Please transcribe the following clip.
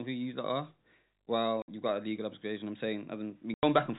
who you that are. Well, you've got a legal obligation, I'm saying. As I'm been going back and